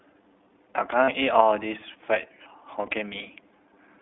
I can't eat all of this Fried Hokkien Mee